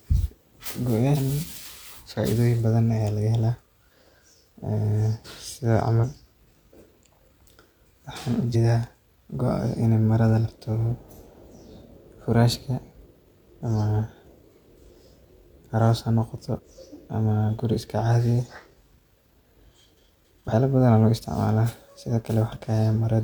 Go’ayaashani waxay leeyihiin faa’iidooyin badan sida in lagu goglo sariirta, xafladaha aroosyada, ama xitaa guriga caadiga ee la deggan yahay. Sidoo kale, sawirka ka muuqda maro